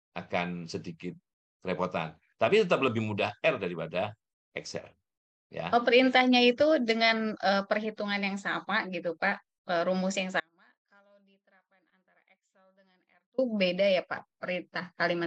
akan sedikit kerepotan. Tapi tetap lebih mudah R daripada Excel. Ya. Oh, perintahnya itu dengan eh, perhitungan yang sama gitu, Pak. eh, rumus yang tuh beda ya, Pak. Perintah kalimat